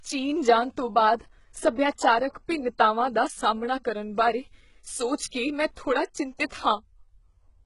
ਚੀਨ ਜਾਣ ਤੋਂ ਬਾਅਦ ਸਭਿਆਚਾਰਕ ਭਿੰਨਤਾਵਾਂ ਦਾ ਸਾਹਮਣਾ ਕਰਨ ਬਾਰੇ ਸੋਚ ਕੇ ਮੈਂ ਥੋੜ੍ਹਾ ਚਿੰਤਤ ਹਾਂ।